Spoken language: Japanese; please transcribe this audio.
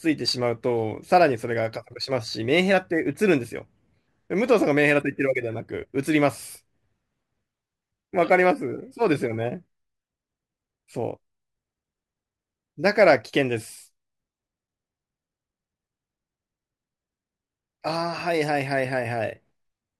ついてしまうと、さらにそれが加速しますし、メンヘラって映るんですよ。武藤さんがメンヘラと言ってるわけではなく、映ります。わかりますそうですよね。そう。だから危険です。ああ、はいはいはいはいはい。